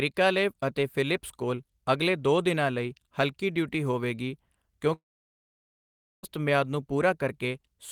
Krikalev ਅਤੇ Phillips ਕੋਲ ਅਗਲੇ ਦੋ ਦਿਨਾਂ ਲਈ ਹਲਕੀ ਡਿਊਟੀ ਹੋਵੇਗੀ, ਕਿਉਂਕਿ ਵਿਅਸਤ ਮਿਆਦ ਨੂੰ ਪੂਰਾ ਕਰਕੇ